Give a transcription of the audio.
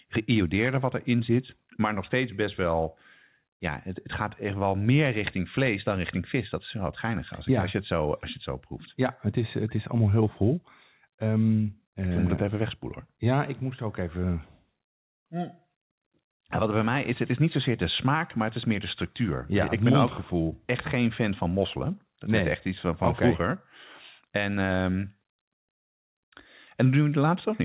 geïodeerde wat erin zit. Maar nog steeds best wel. Ja, het, het gaat echt wel meer richting vlees dan richting vis. Dat is wel het geinige als, als, je, het zo, als je het zo proeft. Ja, het is, het is allemaal heel vol. Um, uh, eh, ik moet het even wegspoelen hoor. Ja, ik moest ook even... Hm. wat bij mij is, het is niet zozeer de smaak, maar het is meer de structuur. Ja, ik ben mondgevoel. gevoel. echt geen fan van mosselen. Dat nee. is echt iets van, vroeger. En, um, en nu de laatste of niet?